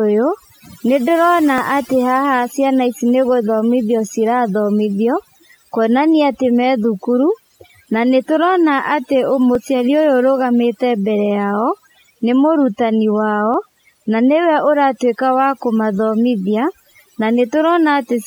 ũyũ, nĩ ndĩrona atĩ haha ciana ici nĩ gũthomiothio cirathomithio, kuonania atĩ me thukuru, na nĩ tũrona atĩ mũciari ũyũ ũrũgamĩte mbere yao, nĩ mũrutani wao, na nĩwe ũratuĩka wa kũmathomithia, na nĩ tũrona atĩ